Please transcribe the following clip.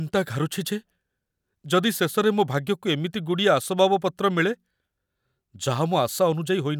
ଚିନ୍ତା ଘାରୁଛି ଯେ ଯଦି ଶେଷରେ ମୋ ଭାଗ୍ୟକୁ ଏମିତି ଗୁଡ଼ିଏ ଆସବାବପତ୍ର ମିଳେ, ଯାହା ମୋ ଆଶା ଅନୁଯାୟୀ